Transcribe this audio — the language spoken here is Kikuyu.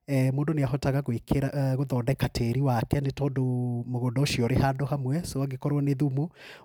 mũndũ nĩahotaga gũĩkĩra [uum] gũthondeka tĩri wake nĩtondũ mũgũnda ũcio ũrĩ handũ hamwe so angĩkorwo nĩ thumu